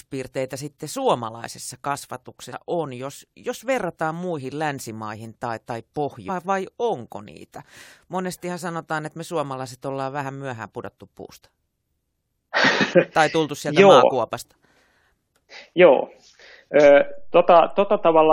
erityispiirteitä sitten suomalaisessa kasvatuksessa on, jos, jos verrataan muihin länsimaihin tai, tai pohjoismaihin, vai, vai onko niitä? Monestihan sanotaan, että me suomalaiset ollaan vähän myöhään pudottu puusta. tai tultu sieltä Joo. maakuopasta. Joo. Ö, tota, tota tavalla